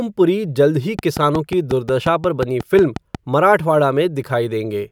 पुरी जल्द ही किसानों की दुर्दशा पर बनी फ़िल्म, मराठवाड़ा में दिखाईं देंगे.